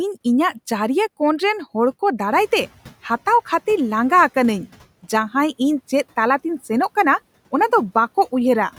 ᱤᱧ ᱤᱧᱟᱹᱜ ᱪᱟᱹᱨᱤᱭᱟᱹ ᱠᱚᱬ ᱨᱮᱱ ᱦᱚᱲ ᱠᱚ ᱫᱟᱨᱟᱭᱛᱮ ᱦᱟᱛᱟᱣ ᱠᱷᱟᱹᱛᱤᱨ ᱞᱟᱸᱜᱟ ᱟᱠᱟᱱᱟᱹᱧ ᱡᱟᱦᱟᱭ ᱤᱧ ᱪᱮᱫ ᱛᱟᱞᱟᱛᱤᱧ ᱥᱮᱱᱚᱜ ᱠᱟᱱᱟ ᱚᱱᱟ ᱫᱚ ᱵᱟᱠᱚ ᱩᱭᱦᱟᱹᱨᱟ ᱾